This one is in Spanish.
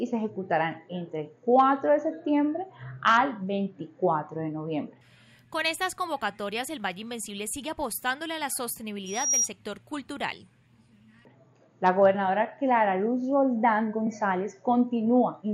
y se ejecutarán entre el 4 de septiembre al 24 de noviembre. Con estas convocatorias, el Valle Invencible sigue apostándole a la sostenibilidad del sector cultural. La gobernadora Clara Luz Roldán González continúa